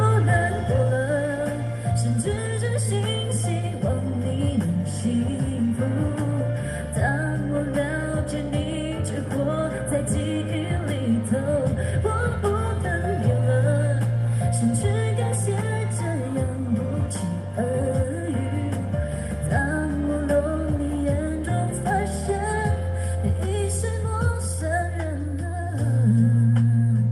当我从你眼中发现，是陌生人了，